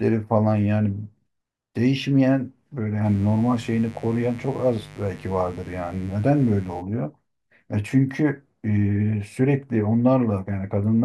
falan yani değişmeyen böyle hani normal şeyini koruyan çok az belki vardır yani. Neden böyle oluyor? E çünkü e, sürekli onlarla yani kadınlarla